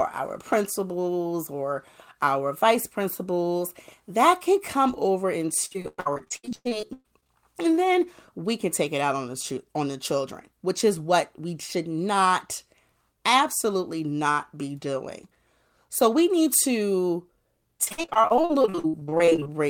our principals or our vice principals, that can come over into our teaching and then we can take it out on the ch- on the children, which is what we should not absolutely not be doing. So we need to take our own little brain breaks